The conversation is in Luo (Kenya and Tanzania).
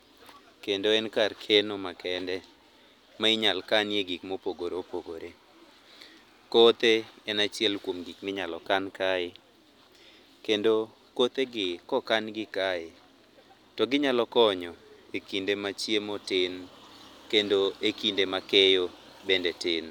Kendo en kar keno makende ma inyal kanie gik mopogore opogore. Kothe en achiel kuom gik minyalo kan kae. Kendo kothegi kokangi kae toginyalo konyo ekinde machiemo tin kendo ekinde makeyo bende tin.